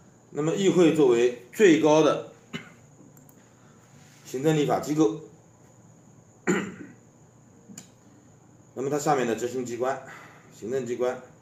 那么议会作为最高的行政立法机构，那么它下面的执行机关、行政机关，